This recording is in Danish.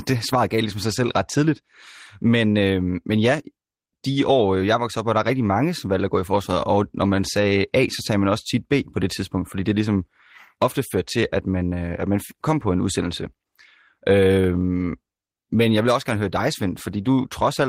det svarede galt ligesom sig selv ret tidligt. Men, øh, men ja, de år, øh, jeg voksede op, var der rigtig mange, som valgte at gå i forsvaret, og når man sagde A, så sagde man også tit B på det tidspunkt, fordi det ligesom ofte førte til, at man, øh, at man kom på en udsendelse. Øh, men jeg vil også gerne høre dig, Svend, fordi du trods alt